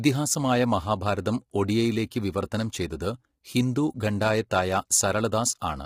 ഇതിഹാസമായ മഹാഭാരതം ഒഡിയയിലേക്ക് വിവർത്തനം ചെയ്തത് ഹിന്ദു ഖണ്ഡായത്തായ സരള ദാസ് ആണ്.